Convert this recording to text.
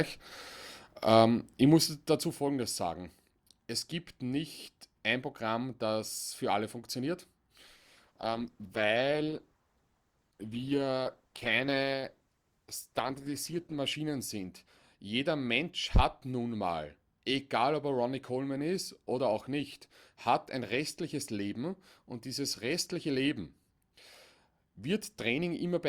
Ähm, ich muss dazu Folgendes sagen. Es gibt nicht ein Programm, das für alle funktioniert, ähm, weil wir keine standardisierten Maschinen sind. Jeder Mensch hat nun mal, egal ob er Ronnie Coleman ist oder auch nicht, hat ein restliches Leben und dieses restliche Leben wird Training immer